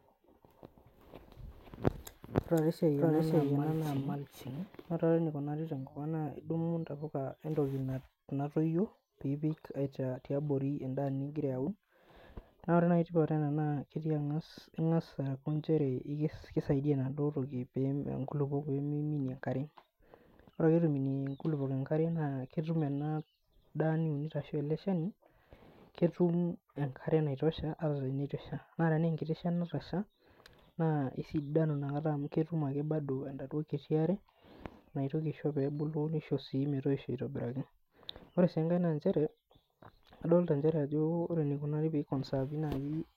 Ore ake esiai ena naa mulching naa ore eneikunaari tenkopang' naa idumu ntapuka entoki natoyio piipik tiabori endaa nigira aun naa ore naa etipat naa ketii ang'as, ing'as aku nchere ikes enaduo toki piipik inkulukwo peemiminie enkare. Ore ake peetu iminie inkulukwok enkare naa ketum ena daa niunito ashu ele shani, ketum enkare naitosha ata tenetu esha. Naa tenaa enkiti shan natasha, naa esidanu inakata amu ketum ake bado enaduo kiti are naitoki ashore peebulu neisho sii metoisho aitobiraki. Ore sii enake naa nchere, adolita nchere ajo ore enekuni nai pee i conserve naai